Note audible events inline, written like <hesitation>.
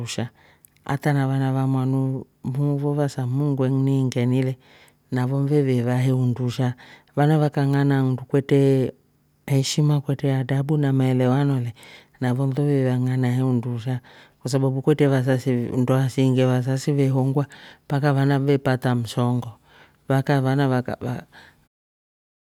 undusha hata na vana vamwanu vo hasa mungu ekuniingeni le navo veve va he undusha, vana vakang'ana handu kwetre heshima kwetre adabu na maelewano le navo lo vevang'ana <hesitation> undusha kwa sababu kwetre vasasi ndoa siingi vasasi ve hongwa mpaka vana ve pata msongo, mpaka vana vaka- va vakalemwa hata